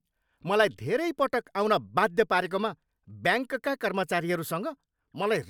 मलाई धेरै पटक आउन बाध्य पारेकोमा ब्याङ्कका कर्मचारीहरूसँग मलाई